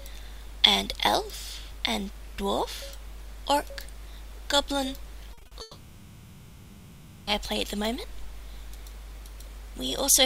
and elf and dwarf, orc, goblin, I play at the moment. We also